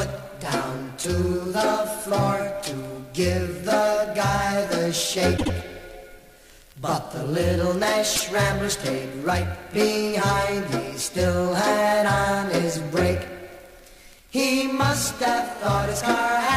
down to the floor to give the guy the shake. But the little Nash Rambler stayed right behind. He still had on his brake. He must have thought his car had